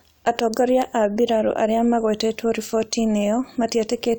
Atongoria a mbirarū arĩa magwetetwo riboti-inĩ ĩyo matietĩkĩtie